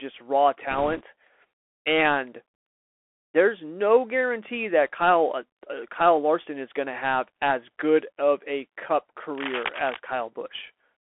just raw talent and there's no guarantee that Kyle uh, uh, Kyle Larson is going to have as good of a cup career as Kyle Busch.